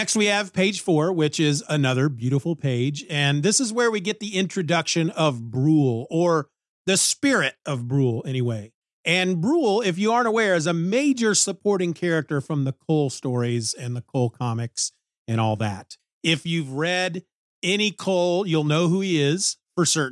Next, we have page four, which is another beautiful page. And this is where we get the introduction of Brule, or the spirit of Brule, anyway. And Brule, if you aren't aware, is a major supporting character from the Kull stories and the Kull comics and all that. If you've read any Kull, you'll know who he is for certain.